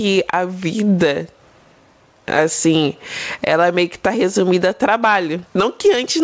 que a vida, assim, ela meio que tá resumida a trabalho. Não que antes